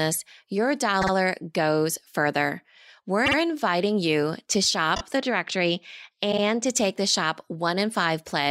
your dollar goes further. We're inviting you to shop the directory and to take the Shop One in Five Pledge